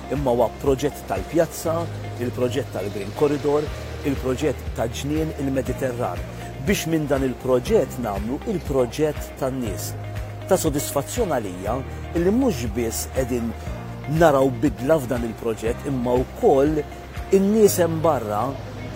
imma huwa proġett tal-pjazza, il-proġett tal-Green Corridor, il-proġett tal-ġnien il-Mediterran. Biex minn dan il-proġett namlu il-proġett tan-nies. Ta' sodisfazzjon għalija li mhux biss qegħdin naraw bidla f'dan il-proġett imma wkoll in-nies hemm barra